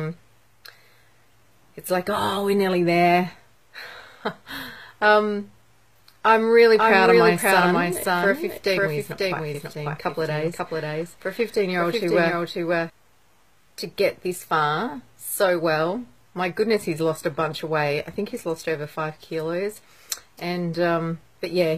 it's like, oh, we're nearly there. um, I'm really proud of my son for a 15, well, he's not quite 15, couple of days, for a 15 year old to, uh, to get this far so well. My goodness, he's lost a bunch of weight. I think he's lost over five kilos. And, um, but yeah,